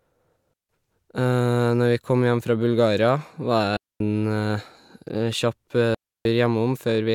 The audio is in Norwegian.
Når vi kom hjem fra Bulgaria, var jeg en kjapp hjemom før